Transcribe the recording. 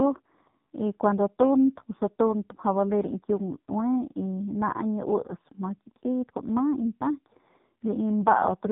y cuando tunt pus atunt mjau bable rañkiung laui naañ uits mjau ki kiyet kua nma y ntaky lai mbaut